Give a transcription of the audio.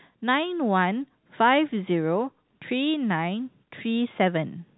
nine one five zero three nine three seven